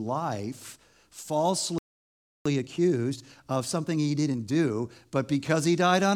life falsely accused of something he didn't do, but because he died on